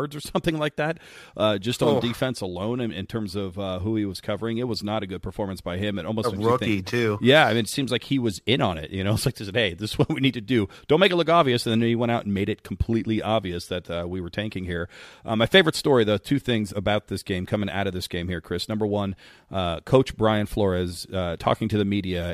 or something like that, uh, just on oh. defense alone. In, in terms of uh, who he was covering, it was not a good performance by him. It almost a rookie think, too. Yeah, I mean, it seems like he was in on it. You know, it's like, hey, this is what we need to do. Don't make it look obvious, and then he went out and made it completely obvious that uh, we were tanking here. Uh, my favorite story, though, two things about this game coming out of this game here, Chris. Number one, uh, Coach Brian Flores uh, talking to the media